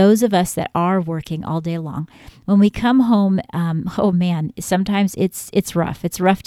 those of us that are working all day long. When we come home, um, oh man, sometimes it's it's rough. It's rough